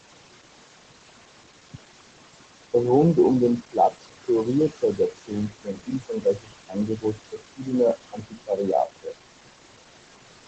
Rund um den Platz floriert seit Jahrzehnten ein umfangreiches Angebot verschiedener Antiquariate.